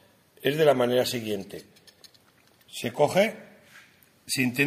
es de la manera siguiente se coge, se intenta